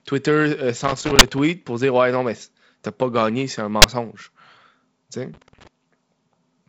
Twitter euh, censure le tweet pour dire Ouais, non, mais t'as pas gagné, c'est un mensonge. Tu sais?